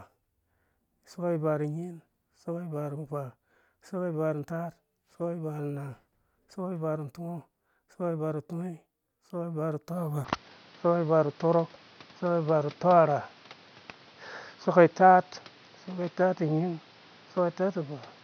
unyin soka ivaa uvaa soka ivaa untaar soka ivaa unaa soka ivaa utɔɔsoka ivaa utɔnyi soka ivaa utɔvaa soka ivaa tɔroksoka ivaa tɔrha soka itaar unyin soka itaar uvaa